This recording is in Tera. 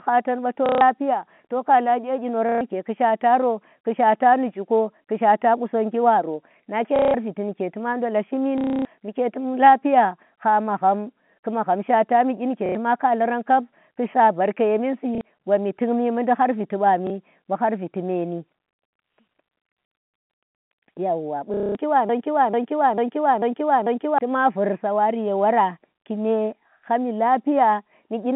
hataba to khala ye yihoro ike ki shataro, ku shwata qusoggi waro ala viti ike tuma dala shi mi mbuke tum lafiya ha magham ku magham shwatami kyi ni ke tuma khalara kap kisa barke yemisi, gwami tukmi mudi har viti bami bu har viti meei. yauwa, qusaggi whami tu ma vur sawari ye wora, ku me hami lafiya ni kyi